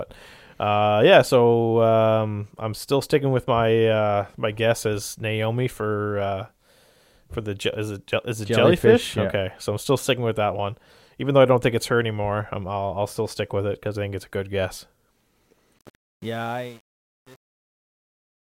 but uh, yeah, so um, I'm still sticking with my uh, my guess as Naomi for uh, for the je- is it je- is it jellyfish? jellyfish? Yeah. Okay, so I'm still sticking with that one, even though I don't think it's her anymore. i will I'll still stick with it because I think it's a good guess. Yeah, I this this group